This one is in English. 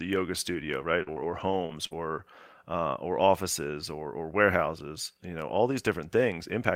yoga studio right or or homes or uh, or offices or, or warehouses, you know, all these different things impact